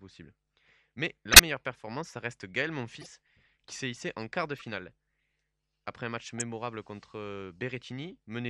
possible. Mais la meilleure performance, ça reste Gaël Monfils qui s'est hissé en quart de finale. Après un match mémorable contre euh, Berrettini, mené